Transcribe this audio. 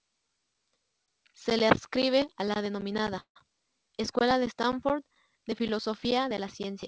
Se le adscribe a la denominada "Escuela de Stanford de Filosofía de la Ciencia.